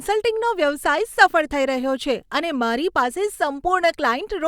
કન્સલ્ટિંગનો વ્યવસાય સફળ થઈ રહ્યો છે અને મારી પાસે સંપૂર્ણ ક્લાયન્ટ